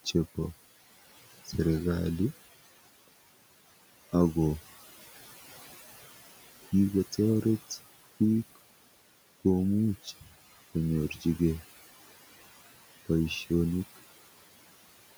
chebo serikali ako kikotooret biik komuchh konyorchigei boisionik